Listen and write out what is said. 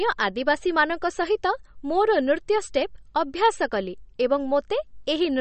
ଆଦିବାସୀମାନଙ୍କ ସହିତ ମୋର ନୃତ୍ୟ ଷ୍ଟେପ୍ ଅଭ୍ୟାସ କଲି ଏବଂ ମୋତେ ଏହି